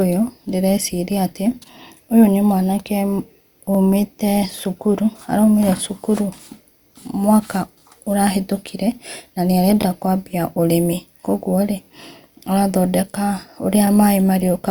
ũyũ ndĩreciarĩa atĩ ũyũ nĩ mwanake ũmĩte cukuru araũmĩre cukuru mwaka ũrahĩtũkĩre na nĩ arenda kũambĩa ũrĩmi, kwoguo rĩ arathondeka ũrĩa maĩ marĩũkaga